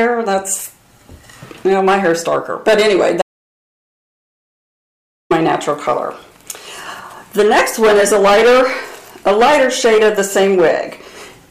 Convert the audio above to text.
That's, you know, my hair's darker. But anyway, my natural color. The next one is a lighter, a lighter shade of the same wig.